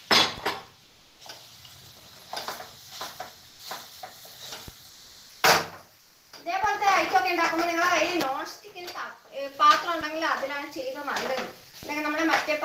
ഇതേപോലത്തെ ഐറ്റമൊക്കെ ഉണ്ടാക്കുമ്പോൾ നിങ്ങളുടെ കയ്യിൽ നോൺ സ്റ്റിക്കിൻ്റെ പാത്രം ഉണ്ടെങ്കിൽ അതിലാണ് ചെയ്ത് നല്ലത് അല്ലെങ്കിൽ നമ്മുടെ മറ്റേ